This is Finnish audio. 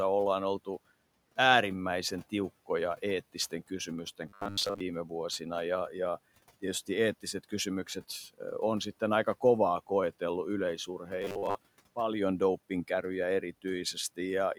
ollaan oltu äärimmäisen tiukkoja eettisten kysymysten kanssa viime vuosina ja, ja tietysti eettiset kysymykset on sitten aika kovaa koetellut yleisurheilua, paljon dopingkäryjä erityisesti ja,